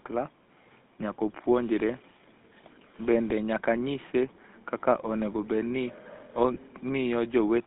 nyaka opuonjre bende nyaka nyise kaka onego bedni omiyo jowetene